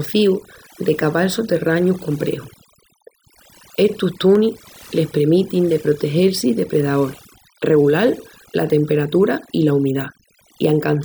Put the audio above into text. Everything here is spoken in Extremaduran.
conocíus de caval soterrañus comprexus. Estus tunis les premitin de protegel-si de predaoris, regulal la temperatura i la umidá, i ancançal